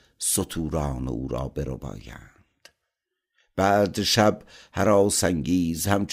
ستوران او را بربایند بعد شب هراسانگیز همچون